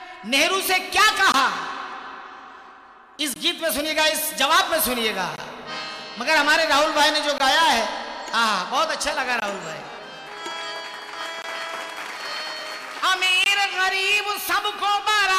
नेहरू से क्या कहा इस गीत में सुनिएगा इस जवाब में सुनिएगा मगर हमारे राहुल भाई ने जो गाया है हाँ बहुत अच्छा लगा राहुल भाई अमीर गरीब सबको